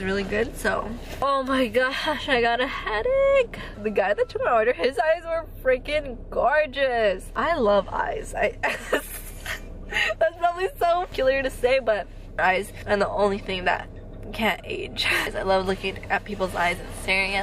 really good, so. Oh my gosh, I got a headache. The guy that took my order, his eyes were freaking gorgeous. I love eyes. I That's probably so peculiar to say, but eyes are the only thing that can't age. I love looking at people's eyes and staring at